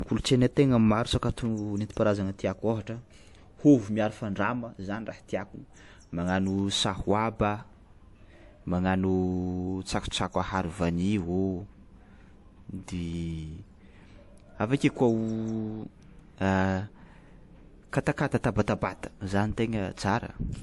am'kolontsainay tegna maro sakafo nentim-paharazagna tiàko ôhatra hovy miaro fandrama zany raha tiàko, magnano sahoaba, magnano tsakotsako aharo vanio ô de avy ake koa o katakata ata batabata zany tegna tsara.